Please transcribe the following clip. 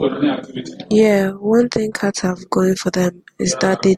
Yeah, one thing cats have going for them is that they